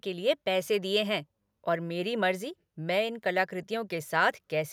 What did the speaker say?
के लिए पैसे दिए हैं और मेरी मर्ज़ी मैं इन कलाकृतियों के साथ कैसे